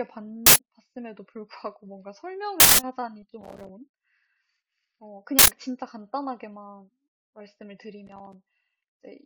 봤, 음에도 불구하고 뭔가 설명을 하자니 좀 어려운? 어, 그냥 진짜 간단하게만 말씀을 드리면 이제